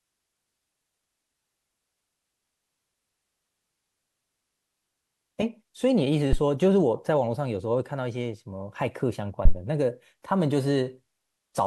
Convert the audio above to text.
诶，所以你的意思是说，就是我在网络上有时候会看到一些什么骇客相关的那个，他们就是找